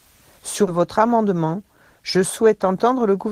Sur votre amendement, je souhaite entendre le